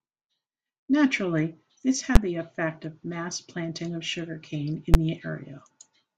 Naturally this had the effect of mass planting of sugar cane in the area.